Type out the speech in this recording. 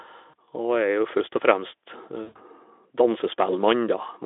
Og jeg er jo først og fremst dansespellmann, da,